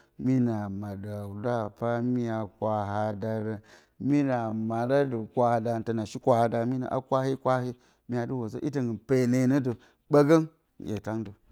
mirǝ maɗa di kwahadarǝn a shi kwahada minǝ a kwahe kwahe myadɨ wozo bǝgǝn ya taadǝ